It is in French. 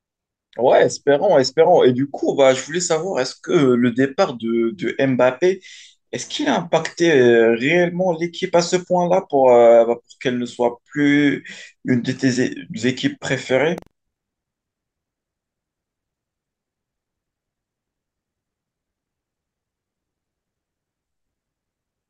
Ouais, espérons, espérons. Et du coup, bah, je voulais savoir, est-ce que le départ de, de Mbappé, est-ce qu'il a impacté euh, réellement l'équipe à ce point-là pour, euh, bah, pour qu'elle ne soit plus une de tes é- équipes préférées?